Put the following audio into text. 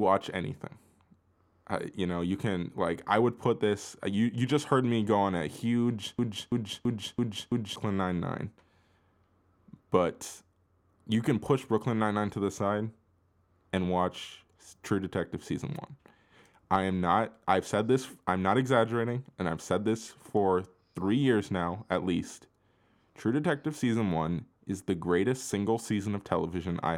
watch anything, uh, you know, you can, like, I would put this, uh, you, you just heard me go on a huge Brooklyn Nine-Nine, but you can push Brooklyn Nine-Nine to the side and watch True Detective Season 1. I am not, I've said this, I'm not exaggerating, and I've said this for three years now, at least, True Detective Season 1 is the greatest single season of television I